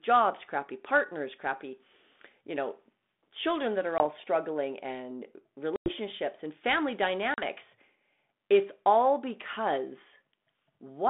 jobs, crappy partners, crappy, you know, children that are all struggling and relationships and family dynamics it's all because what